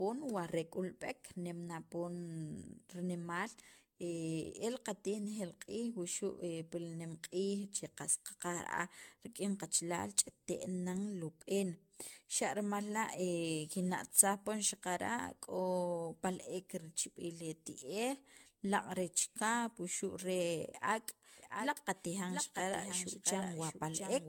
poon wa re k'ulb'ek, nem na poon rinemaal el qatij reneejel q'iij wuxu' pil nemq'iij che qs qaqaj ra'aj ch'ite'n nan li ub'en, xa' rimal la' kinna'tsaj poon xaqara' k'o pal- ek richib'il ti'ej laaq' re chikap wuxu' re ak' laaq' qatijan xaqara' xu' chan wa pal- ek